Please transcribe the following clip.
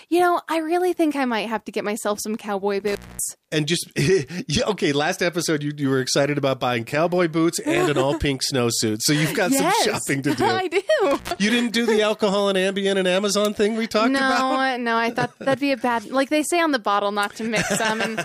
You know, I really think I might have to get myself some cowboy boots and just okay last episode you, you were excited about buying cowboy boots and an all pink snowsuit so you've got yes, some shopping to do i do you didn't do the alcohol and Ambien and amazon thing we talked no, about no i thought that'd be a bad like they say on the bottle not to mix them and